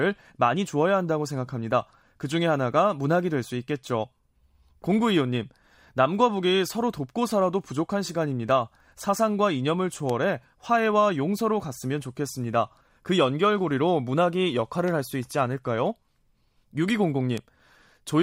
많이 주어야 한다고 생각합니다. 그 중에 하나가 문학이 될 수 있겠죠. 공구이호님, 남과 북이 서로 돕고 살아도 부족한 시간입니다. 사상과 이념을 초월해 화해와 용서로 갔으면 좋겠습니다. 그 연결고리로 문학이 역할을 할 수 있지 않을까요? 6200님,